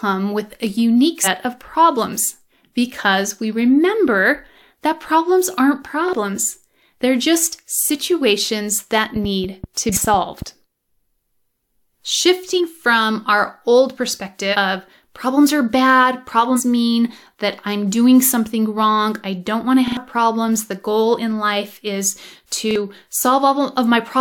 come with a unique set of problems because we remember that problems aren't problems. They're just situations that need to solved shifting from our old perspective of problems are bad, problems mean that I'm doing something wrong, I don't want to have problems, the goal in life is to solve all of my